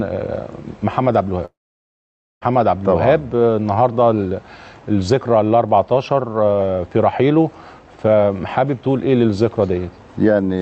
آه، محمد عبد الوهاب محمد عبد الوهاب النهارده الذكرى ال 14 آه، في رحيله فحابب تقول ايه للذكرى ديت؟ يعني